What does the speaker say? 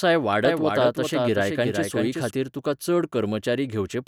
वाडत वता तशे गिरायकांचे सोयीखातीर तुका चड कर्मचारी घेवचे